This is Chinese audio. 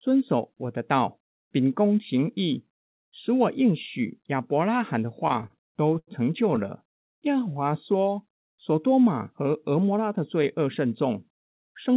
遵守我的道，秉公行义。”使我应许亚伯拉罕的话都成就了。亚华说：“索多玛和俄摩拉的罪恶甚重，声